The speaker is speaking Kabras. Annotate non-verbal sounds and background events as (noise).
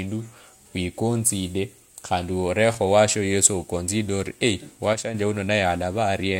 wekotside, khandi. Orekho owasho yesi okotside ori (hesitation) washanje uno naye alava ariena